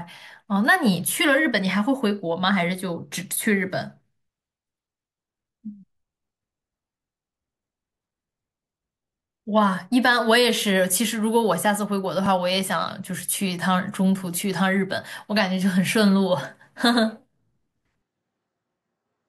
哦，那你去了日本，你还会回国吗？还是就只去日本？哇，一般我也是。其实如果我下次回国的话，我也想就是去一趟，中途去一趟日本，我感觉就很顺路。